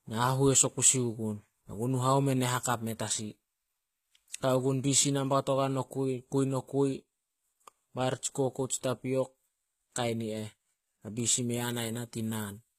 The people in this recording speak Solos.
na hahois a kusi gun. Na gu nu home neh hakap me tasi." Kao gun, bisi nambaut oguai nokui, bair tsikokou, tsi tapiok kain i eh habisi me yana nai tin naan.